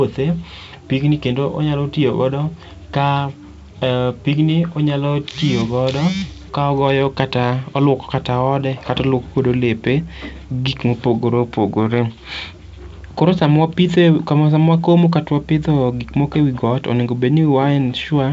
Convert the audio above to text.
pigni kendo onyalo toyi ja pigni onyalo tiyo godo ka oluoko kata ode kata oluoko godo lepe gik ma opogore opogore. Koro sa ma wapithe sa ma wakomo kata wapudhe gik moko e got onego bed ni ewa ensure